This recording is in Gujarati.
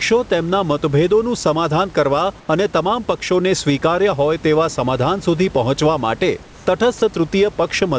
પક્ષો તેમના મતભેદોનું સમાધાન કરવા અને તમામ પક્ષોને સ્વીકાર્ય હોય તેવા સમાધાન સુધી પહોંચવા માટે તટસ્થ તૃતીય પક્ષ